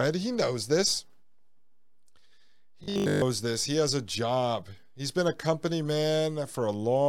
He knows this. He knows this. He has a job. He's been a company man for a long